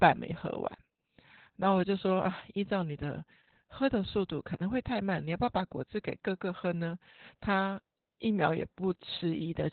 半没喝完。然后我就说啊，依照你的喝的速度可能会太慢，你要不要把果汁给哥哥喝呢？他一秒也不迟疑的